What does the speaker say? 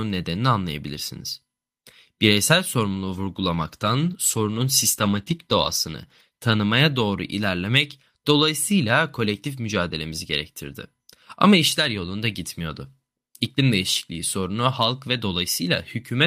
nedenini anlayabilirsiniz. Bireysel sorumluluğu vurgulamaktan sorunun sistematik doğasını tanımaya doğru ilerlemek dolayısıyla kolektif mücadelemizi gerektirdi. Ama işler yolunda gitmiyordu. İklim değişikliği sorunu halk ve dolayısıyla hükümet